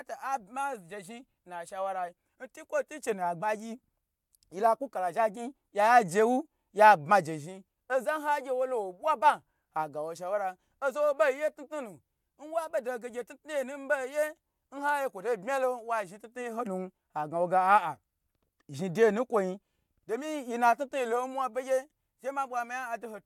abma se zhni n na shawarai ntukwo tu chenu a gbagyi yila kwu kara zhagnyi yaye ajewu ya bmaje zhni oza n hagye wolo woi ɓwui aba agawo shawara oza nwo ɓei ye tnutnunu nwa ɓe da hoge tnu yenun mi ɓei ye n hagye kwoto binyalo wa zhni tnutnui honu ha gnawo ge a'a. Zhni deye nu nkwo nyi, domi yina tnutnui do n mwa ɓegye shema bwa mi nya ado ho